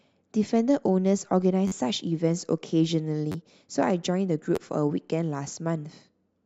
defender owners organise such events occasionally so I joined the group for a weekend last month